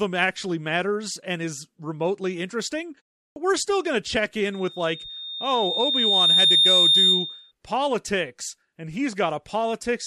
them actually matters and is remotely interesting, but we're still going to check in with, like, oh, Obi Wan had to go do politics, and he's got to politics